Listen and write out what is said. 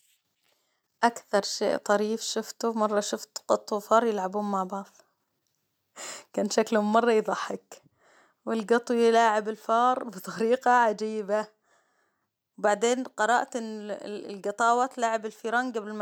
أكثر شيء طريف شفته مرة شفت قط وفار يلعبون مع بعض كان شكلهم مرة يضحك، والقط يلاعب الفار بطريقة عجيبة، بعدين قرأت إن القطاوة تلاعب الفيران قبل ما